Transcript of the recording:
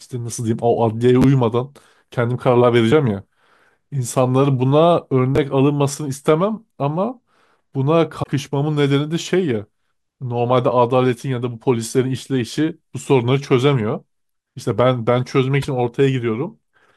işte nasıl diyeyim o adliyeye uymadan kendim kararlar vereceğim ya. İnsanların buna örnek alınmasını istemem ama buna kalkışmamın nedeni de şey ya normalde adaletin ya da bu polislerin işleyişi bu sorunları çözemiyor. İşte ben ben çözmek için ortaya giriyorum